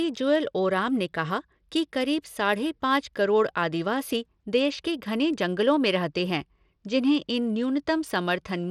जुएल ओराम ने कहा कि करीब साढ़े पाँच करोड़ आदिवासी देश के घने जंगलों में रहते हैं जिन्हें इन न्यूनतम समर्थन